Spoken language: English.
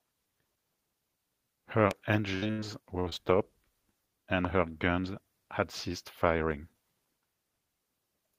Her engines were stopped and her guns had ceased firing.